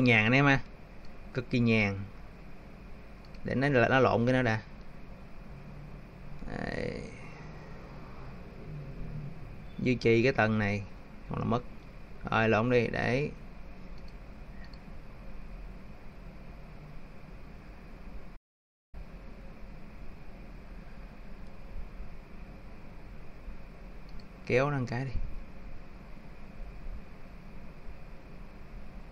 nhàn anh em ha cực kỳ nhàn để nó là nó lộn cái nó đã duy trì cái tầng này không là mất rồi lộn đi để kéo nó cái đi